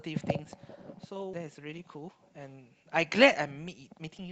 things so that's really cool and I glad I'm meet meeting